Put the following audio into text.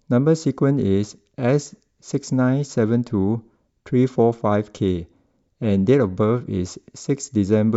number sequence is S six nine seven two three four five K and date of birth is six December